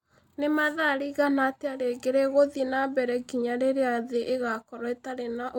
nĩ mathaa rĩigana atĩa rĩngĩ rĩgũthiĩ na mbere nginya rĩrĩa thĩ ĩgaakorũo ĩtarĩ na